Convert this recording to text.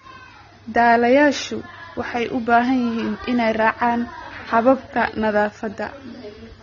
Dhallayaashu waxay u baahan yihiin inay raacaan hababka nadaafadda.